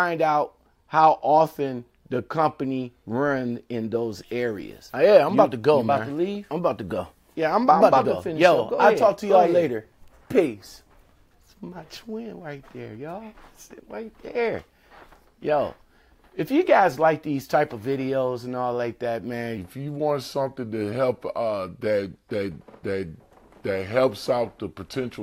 find out how often the company run in those areas. Oh, yeah, I'm you, about to go, man. About to leave? I'm about to go. Yeah, I'm, I'm, I'm about, about, to, go. finish Yo, go I'll talk to y'all later. Peace. It's my twin right there, y'all. Sit right there. Yo, if you guys like these type of videos and all like that, man, if you want something to help uh, that that that that helps out the potential